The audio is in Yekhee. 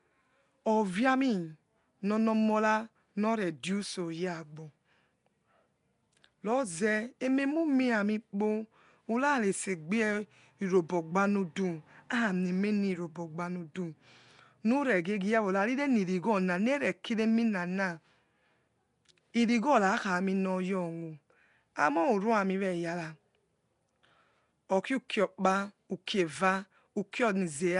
ovía minononora nove diosorewagbo roze menaunie ani bupa urs-resegbie urobogbanudu namiemeniirobogbanudu miregigi auvo, ravivienivighongi rekirenning na uroghi reikhaminoyaowu amoure amiwegara okhu uki dupa uki pesa ukionizera